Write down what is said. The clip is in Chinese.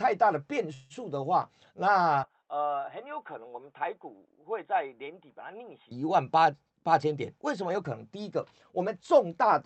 太大的变数的话，那呃，很有可能我们台股会在年底把它逆袭一万八八千点。为什么有可能？第一个，我们重大